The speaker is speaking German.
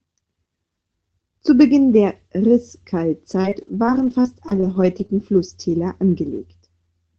Zu Beginn der Riß-Kaltzeit waren fast alle heutigen Flusstäler angelegt.